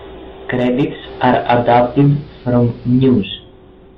Credits are adapted from Muze.